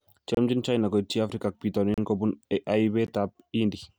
Chamjin China koityi Afrika ak bitonin kobun aibetab Hindi.